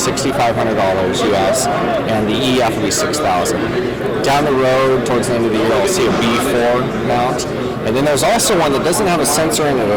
$6,500 US, and the EF will be 6000 Down the road, towards the end of the year, I'll see a B4 mount. And then there's also one that doesn't have a sensor in it